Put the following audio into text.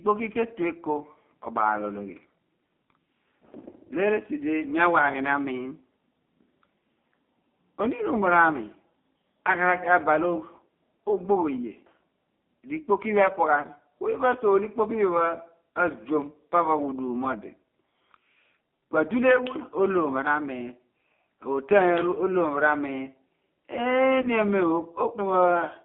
Ikpoki ke/tue eko obaal ologhi, loor esi di mi awaaghi ni amiin oniin umor ami aki abal ogbogh oye di ikpoki pho epnghan. ku oye pho atool ikpoki pho iphen pho azuom pa pho aghudum mo odi ku aduhle eghul ohlom mo ra/miin otaany aani ohlom mo ra/miin. Mo o/miin eeni